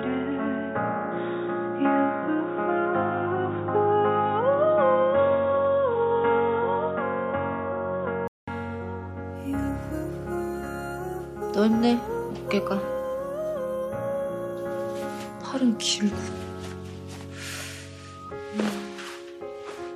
넓네 어깨가 팔은 길고